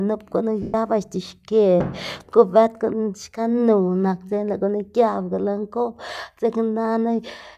nup guꞌn uyab axta x̱an xkë kubët guꞌn xka nuw nak dzekna lëꞌ gunu giabga lo nkob dzeknana